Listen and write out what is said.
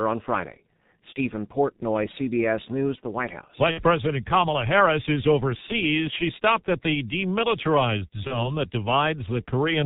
on Friday. Stephen Portnoy, CBS News, the White House. Vice President Kamala Harris is overseas. She stopped at the demilitarized zone that divides the Korean